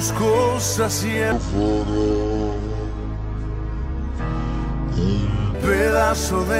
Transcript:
cosas llevará un pedazo de